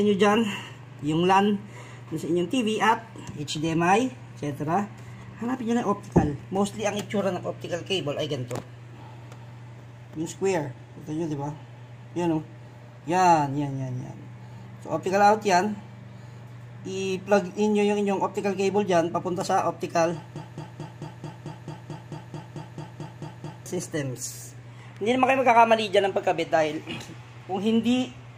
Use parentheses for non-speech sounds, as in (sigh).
nyo dyan, yung LAN sa inyong TV at HDMI, etc. Hanapin nyo na optical. Mostly, ang itsura ng optical cable ay ganito. Yung square. Kita nyo, di ba? Yan, oh. Yan, yan, yan, yan. So, optical out yan. I-plug in nyo yung inyong optical cable dyan, papunta sa optical systems. Hindi naman kayo magkakamali dyan ng pagkabit dahil (clears throat) kung hindi,